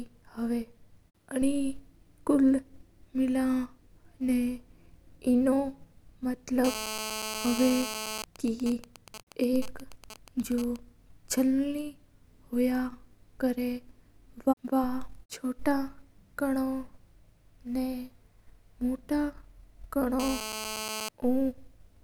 दिया हवा ऐनो मतलब ऊ हवा हा का छलनी उ मोटा काना और छोटा कान ना